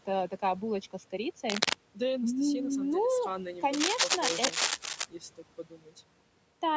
Это такая булочка с корицей. Да и Анастасия, на самом ну, деле, с Ханной немножко конечно, э похожа, э... если так подумать. Да,